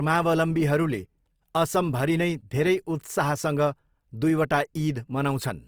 धर्मावलम्बीहरूले असमभरि नै धेरै उत्साहसँग दुईवटा इद मनाउँछन्।